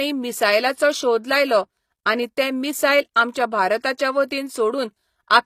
मिसायलाचो शोध लायलो आनी तें मिसायल आमच्या भारताच्या वतीन सोडून